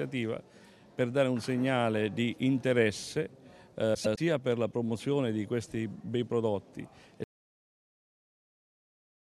iniziativa per dare un segnale di interesse eh, sia per la promozione di questi bei prodotti e